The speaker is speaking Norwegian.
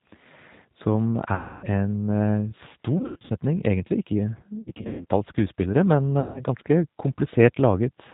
Som en stor oppsetning, egentlig ikke ikke i antall skuespillere, men ganske komplisert laget.